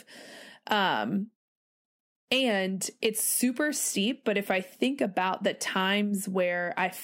Um, and it's super steep, but if I think about the times where I